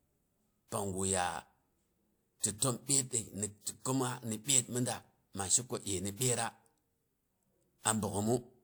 pang guh ya ti tom byetdai ni ti kuma ni byet mi da ma sheko a ni byetda a bogghom,